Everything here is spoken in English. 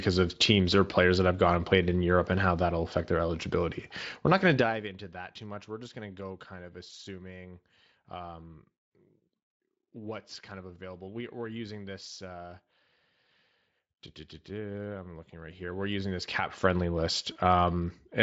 because of teams or players that have gone and played in Europe and how that'll affect their eligibility. We're not going to dive into that too much. We're just going to go kind of assuming um, what's kind of available. We, are using this. Uh, I'm looking right here. We're using this cap friendly list. Um,